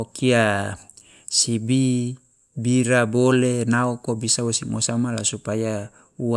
o kia sibi, bira, bole, naoko bisa o si ngosa ma la supaya ua